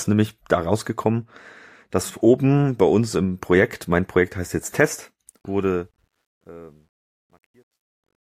nämlich da rausgekommen, dass oben bei uns im Projekt, mein Projekt heißt jetzt Test, wurde ähm, markiert äh,